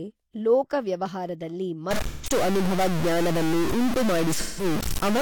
ಲೋಕ ವ್ಯವಹಾರದಲ್ಲಿ ಮತ್ತಷ್ಟು ಅನುಭವ ಜ್ಞಾನವನ್ನು ಉಂಟುಮಾಡಿಸುವುದು